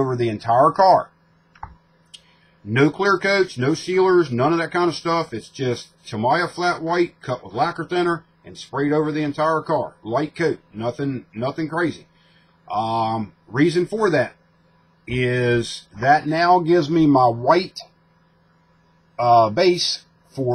over the entire car. No clear coats, no sealers, none of that kind of stuff. It's just Tamiya flat white cut with lacquer thinner and sprayed over the entire car. Light coat, nothing, nothing crazy. Um, reason for that, is that now gives me my white uh, base for